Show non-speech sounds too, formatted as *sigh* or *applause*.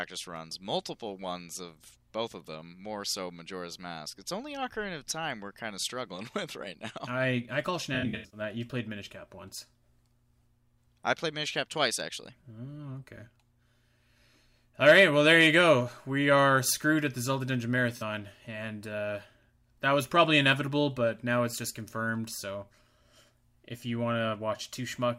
practice runs, multiple ones of both of them, more so Majora's Mask. It's only Ocarina of Time we're kind of struggling *laughs* with right now. I, I call shenanigans on that. You played Minish Cap once. I played Minish Cap twice, actually. Oh, okay. All right, well, there you go. We are screwed at the Zelda Dungeon Marathon, and uh, that was probably inevitable, but now it's just confirmed, so if you want to watch two schmucks